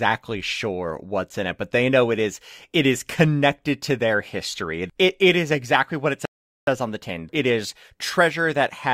exactly sure what's in it but they know it is it is connected to their history it, it is exactly what it says on the tin it is treasure that